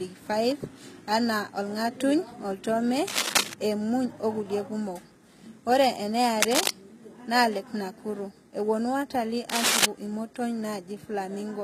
five anaa olg'atuny, oltome , emuny o kulie kumok ore ene are naa lake Nakuru. Ewuonu watalii aasipu imotony naaji flamingo